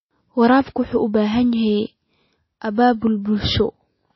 Waraabka waxa uu u baahan yahay abaabul bulsho.